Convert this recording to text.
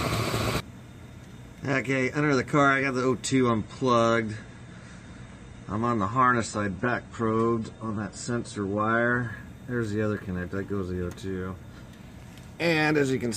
Okay, under the car I got the O2 unplugged. I'm on the harness side, back probed on that sensor wire. There's the other connect, that goes the O2. And as you can